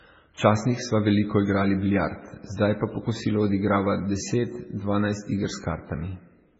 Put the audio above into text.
Včasih sva veliko igrali biljard, zdaj pa po kosilu odigrava deset, dvanajst iger s kartami.